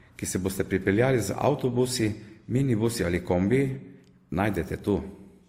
ki se boste pripeljali z avtobusi, minibusi ali kombiji, najdete tu.